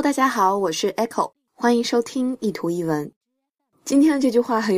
大家好，我是 Echo，欢迎收听一图一文。今天的这句话很